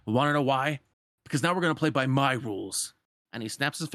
Want to know why? Because now we're going to play by my rules. And he snaps his